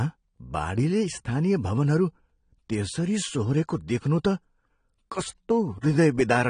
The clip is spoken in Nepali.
बाढीले स्थानीय भवनहरू त्यसरी सोहोरेको देख्नु त कस्तो हृदयविदारक